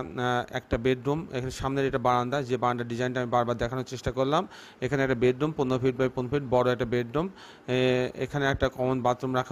একটা বেডরুম এখানে সামনের এটা বারান্দা যে বারান্দার ডিজাইনটা আমি বারবার দেখানোর চেষ্টা করলাম এখানে একটা বেডরুম পনেরো ফিট বাই পনেরো ফিট বড় একটা বেডরুম এখানে একটা কমন বাথরুম রাখা